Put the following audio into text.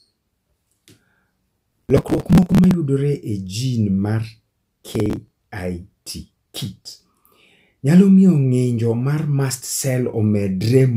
Lokruok moko mayudore e gene mar KIT nyalo miyo ng'injo mar mast cell omedre